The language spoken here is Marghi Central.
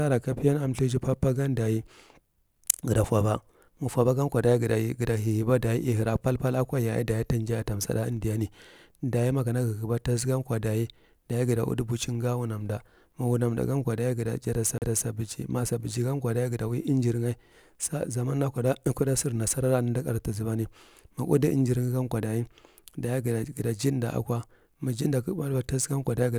sara ka kiyana thuji gan ko daye ga to pur ba, ma ga four ba ganko daye ga ta hihiba daye uwihira pathur, pathur, pathur, aken daye ta jaye ata sada indiani, daye ma ka na ya hihiba thas gan ko daye ga to udi buchin ga usuhande ma ga wunanda gan ko daye jata sa biji yan ko daye gato uwi indir ga zammn ra thions kuda sir nasara ta zuba daye ga to uwi indir a gan ko dage ga to jida a ko.